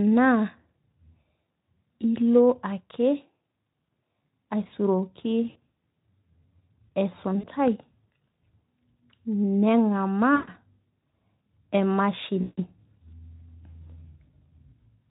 naa ilo ake, aisuroki esuntai, neng'amaa emashini,